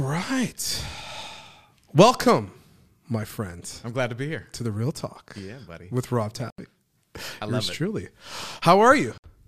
right. Welcome, my friend. I'm glad to be here. to the Real Talk Yeah, buddy. with Rob Tavi. I love Yours it. truly. How are you?